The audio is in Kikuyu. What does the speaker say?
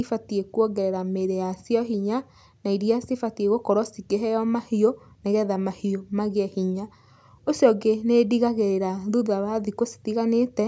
cibatie kuongerera mĩrĩ yacio hinya, na iria cibatie gũkorwo cikĩheo mahiũ nĩgetha mahiũ magĩe hinya. Ũcio ũngĩ nĩ ndigagĩrĩra thutha wa thikũ citiganĩte